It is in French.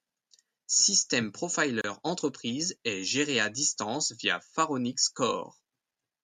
System Profiler Enterprise est géré à distance via Faronics Core.